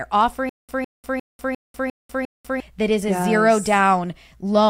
offering that is a yes. zero down loan.